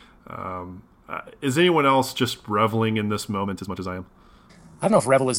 Um, uh, is anyone else just reveling in this moment as much as I am? I don't know if revel is